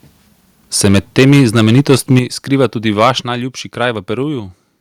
Se med temi znamenitostmi skriva tudi vaš najljubši kraj v Peruju?